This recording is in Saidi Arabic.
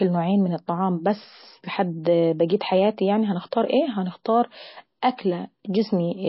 نوعين بس من الطعام لحد بقة حياتيا يعني هنختار ايه؟ هنختار وكلة جسمي